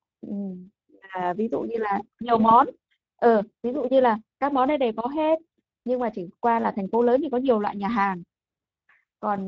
ừ. là ví dụ như là nhiều món ừ, ví dụ như là các món này đều có hết nhưng mà chỉ qua là thành phố lớn thì có nhiều loại nhà hàng còn